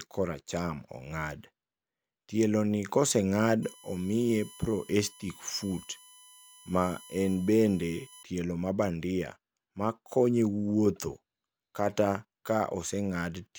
kor acham ong'ad. Tieloni ka oseng'ad, omiye proestic foot ma en bende tielo ma bandia makonye wuotho kata ka oseng'ad